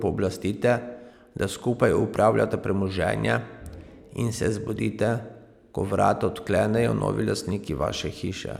pooblastite, da skupaj upravljata premoženje, in se zbudite, ko vrata odklenejo novi lastniki vaše hiše.